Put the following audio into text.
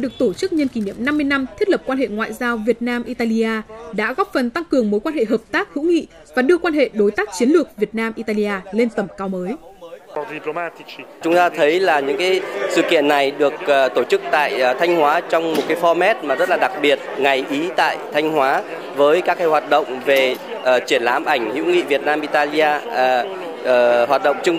được tổ chức nhân kỷ niệm 50 năm thiết lập quan hệ ngoại giao Việt Nam-Italia đã góp phần tăng cường mối quan hệ hợp tác hữu nghị và đưa quan hệ đối tác chiến lược Việt Nam-Italia lên tầm cao mới. Chúng ta thấy là những cái sự kiện này được ờ, tổ chức tại ờ, Thanh Hóa trong một cái format mà rất là đặc biệt, ngày Ý tại Thanh Hóa với các cái hoạt động về uh, triển lãm ảnh hữu nghị Việt Nam Italia, uh, uh, hoạt động trưng